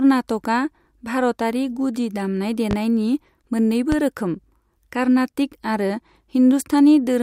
कर्नाटका भारतारि गुदि दामनाय देनायनि मोन्नैबो रोखोम, कार्नाटिक आरो हिंदुस्तानी